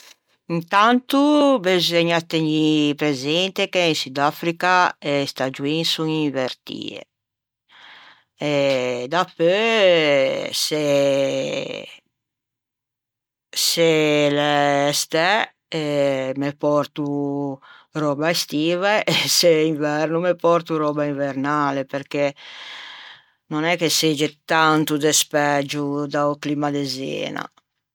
intanto beseugna tegnî presente che in Sudafrica e stagioin son invertie e dapeu se se l'é stæ me pòrto röba estiva e se l'é inverno me pòrto röba invernale perché no l'é che segge tanto despægio da-o climma de Zena